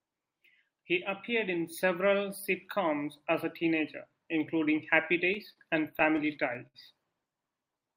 He appeared in several sitcoms as a teenager, including "Happy Days" and "Family Ties".